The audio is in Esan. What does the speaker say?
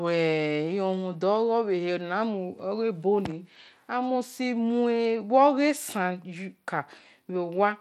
lui lomhon do a musti luo